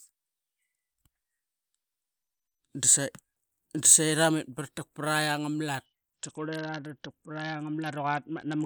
dese ramit bratak praiang ama lat tikuqurlira dava tak praiang i gua ratakmat nama